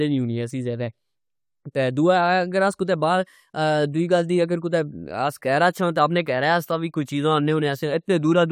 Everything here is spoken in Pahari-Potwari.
نی ہونی یا سی .دوا اس اگر بار دؤئی گل دی اگر کر اچھا تہ آپنے کر واستہ وی کج چیزاں آننے ہونے سیا اتنے دورہ